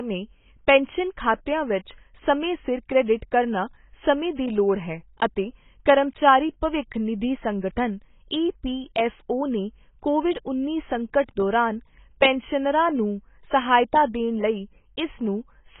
ਸਮੇਂ ਪੈਨਸ਼ਨ ਖਾਤਿਆਂ ਵਿੱਚ ਸਮੇਂ ਸਿਰ ਕ੍ਰੈਡਿਟ ਕਰਨਾ ਸਮੇਂ ਦੀ ਲੋੜ ਹੈ ਅਤੇ ਕਰਮਚਾਰੀ ਭਵਿੱਖ ਨਿਧੀ ਸੰਗਠਨ ਈ ਪੀ ਐੱਫ ਓ ਨੇ ਕੋਵਿਡ ਉੱਨੀ ਸੰਕਟ ਦੌਰਾਨ ਪੈਨਸ਼ਨਰਾਂ ਨੂੰ ਸਹਾਇਤਾ ਦੇਣ ਲਈ ਇਸ ਨੂੰ